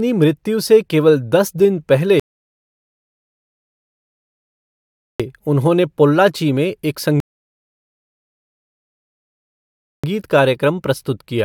मृत्यु से केवल दस दिन पहले उन्होंने पोल्लाची में एक संगीत कार्यक्रम प्रस्तुत किया।